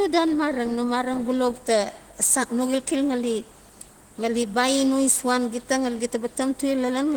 uli no